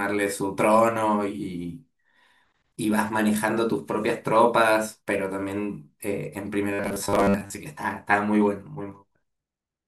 tomarle su trono y, y vas manejando tus propias tropas, pero también eh, en primera persona. Así que está, está muy bueno, muy bueno.